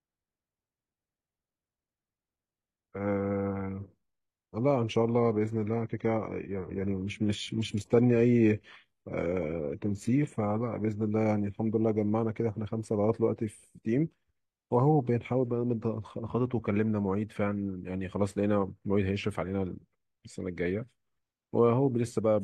آه لا ان شاء الله باذن الله كده كده يعني مش مش مش مستني اي آه تنسيق فلا باذن الله يعني الحمد لله جمعنا كده احنا خمسه لغايه دلوقتي في تيم وهو بنحاول بقى نخطط وكلمنا معيد فعلا يعني خلاص لقينا معيد هيشرف علينا السنه الجايه وهو لسه بقى